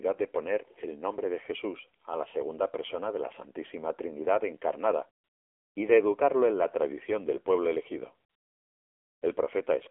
de poner el nombre de Jesús a la segunda persona de la Santísima Trinidad encarnada, y de educarlo en la tradición del pueblo elegido. El profeta